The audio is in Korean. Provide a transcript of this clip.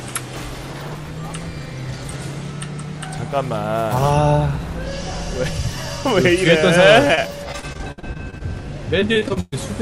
잠깐만 아... 왜, 그 왜 이래 맨 뒤에 있던 분이